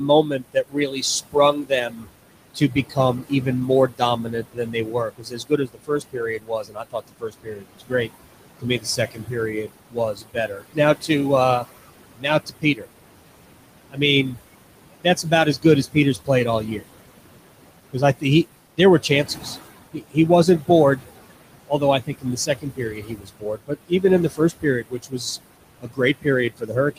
moment that really sprung them to become even more dominant than they were. Because as good as the first period was, and I thought the first period was great, to me the second period was better. Now to uh, now to Peter. I mean, that's about as good as Peter's played all year. Because I think he there were chances. He he wasn't bored. Although I think in the second period he was bored, but even in the first period, which was a great period for the Hurricanes,